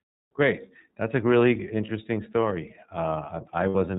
Great. That's a really interesting story. Uh, I, I, wasn't